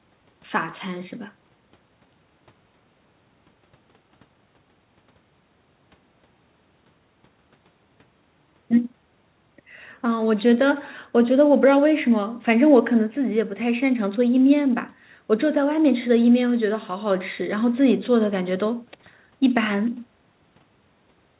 法餐是吧？嗯，啊，我觉得，我觉得我不知道为什么，反正我可能自己也不太擅长做意面吧。我只有在外面吃的意面会觉得好好吃，然后自己做的感觉都一般。